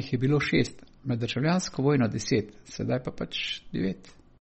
jih je bilo šest, med državljansko vojno deset, sedaj pa pač devet.